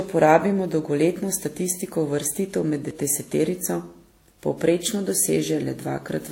uporabimo dolgoletno statistiko uvrstitev med deseterico, povprečno doseže le dvakrat